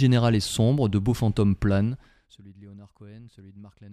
générale est sombre, de beaux fantômes plan, celui de Leonard Cohen, celui de Mark